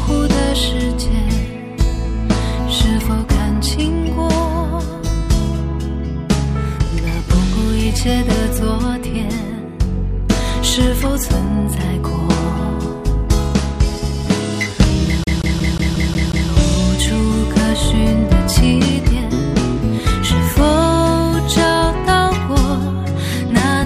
糊的世界，是否看清过？那不顾一切的昨天，是否存在过？那无处可寻的起点，是否找到过？那